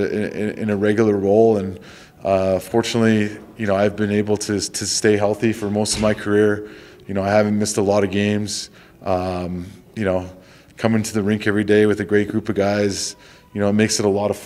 in, in a regular role and uh, fortunately, you know, I've been able to, to stay healthy for most of my career. You know, I haven't missed a lot of games. Um, you know, coming to the rink every day with a great group of guys, you know, it makes it a lot of